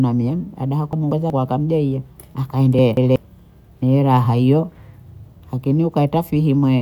na mie hadaha akweza Mungu akamjayie akaendelee niwe raha hiyo, lakini ukaeta fihimwe